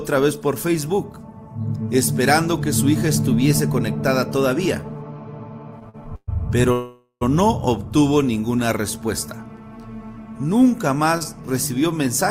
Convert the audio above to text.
otra vez por Facebook, esperando que su hija estuviese conectada todavía, pero no obtuvo ninguna respuesta. Nunca más recibió mensajes